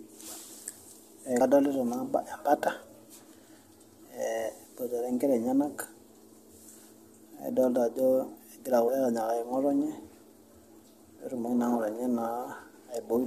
Ee kadolita naa embata ee eboitare inkera enyanak adolita ajo kegira kera aanyikaki ng'otonye peetumoki ng'otonye naa aiboi